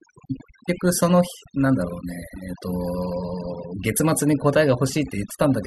結局その日、なんだろうね、えっと、月末に答えが欲しいって言ってたんだけ